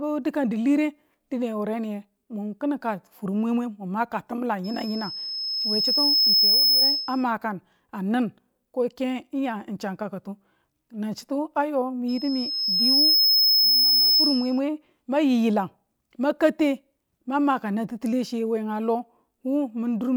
mabu dilan diliren dine wure ninye mun kini ka furu mwen mwen mun ma ka timilan yinang yinang we chitu n tewuduwe a makan a nin ko ke n ya chakku tu nang chitu ayo mi yidu mi diwu min mi ma fur mwemwe ma yiyilang ma mang ka nan titile chiye we ng lo wu dur